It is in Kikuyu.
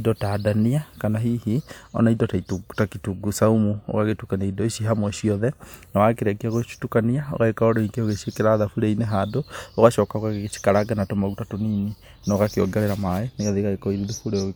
indo ta ndania kana hihi ona indo ta kitunguu saumu. Ũgagĩtukania indo ici hamwe ciothe na wakĩrĩkia gũcitukania ũgagĩkorwo rĩngĩ ũgĩciĩkĩra thaburia-inĩ handũ ũgagĩcoka ũgagĩcikaranga na tũmaguta tũnini, na ũgakĩongerera maaĩ nĩ getha igagĩkorwo irĩthubu ũria